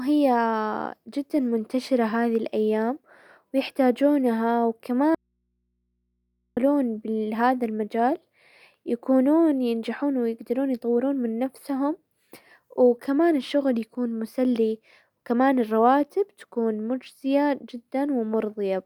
هي جدا منتشرة هذي الايام، ويحتاجونها وكمان يشتغلون بهذا المجال يكونون ينجحون ويقدر يطورون من نفسهم، وكمان الشغل يكون مسلي، وكمان الرواتب تكون مجزية جدا ومرضية